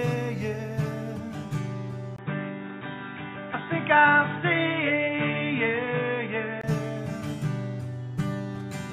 Yeah, yeah. I think I'll stay. Yeah, yeah.